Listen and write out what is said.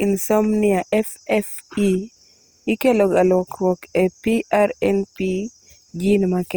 insomnia (FFI) ikeloga lokruok e PRNP gene